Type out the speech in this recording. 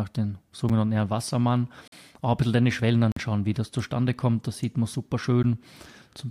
nach den sogenannten Wassermann, auch ein bisschen deine Schwellen anschauen, wie das zustande kommt. Das sieht man super schön zum